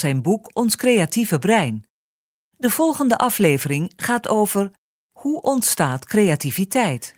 zijn boek Ons creatieve brein. De volgende aflevering gaat over hoe ontstaat creativiteit.